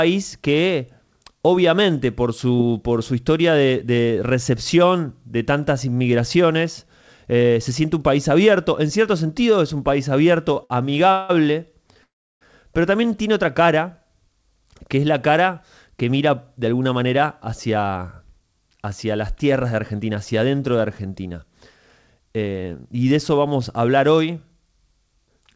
país que obviamente por su, por su historia de, recepción de tantas inmigraciones, eh, se siente un país abierto, en cierto sentido es un país abierto, amigable, pero también tiene otra cara, que es la cara que mira de alguna manera hacia, hacia las tierras de Argentina, hacia adentro de Argentina. Eh, y de eso vamos a hablar hoy.